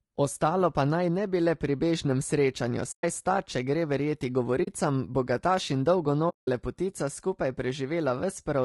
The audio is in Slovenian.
Ostalo pa naj ne bi le pri bežnem srečanju, saj sta, če gre verjeti govoricam, bogataš in dolgonoga lepotica skupaj preživela ves